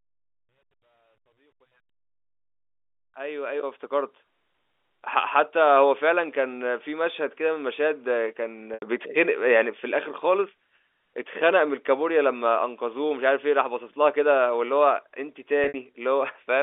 ان هي تبقى صديقه يعني ايوه ايوه افتكرت ح- حتى هو فعلا كان في مشهد كده من المشاهد آه، كان بيتخنق يعني في الاخر خالص اتخنق من الكابوريا لما انقذوه مش عارف ايه راح باصص لها كده واللي هو انت تاني اللي هو فاهم